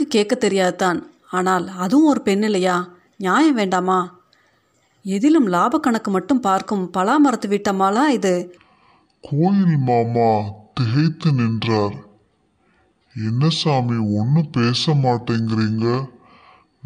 கேட்க தெரியாது தான் ஆனால் அதுவும் ஒரு பெண் இல்லையா நியாயம் வேண்டாமா எதிலும் லாப கணக்கு மட்டும் பார்க்கும் பலாமரத்து வீட்டம்மாலாம் இது கோயில் மாமா திகைத்து நின்றார் என்ன சாமி ஒன்றும் பேச மாட்டேங்கிறீங்க